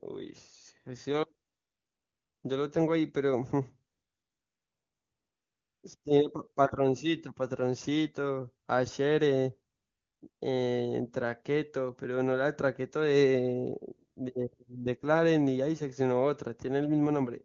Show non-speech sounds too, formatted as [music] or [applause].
uy, ese yo, yo lo tengo ahí, pero [laughs] tiene pa- patroncito, patroncito, achere, eh, traqueto, pero no la traqueto de, de, de Claren ni Isaac, sino otra, tiene el mismo nombre,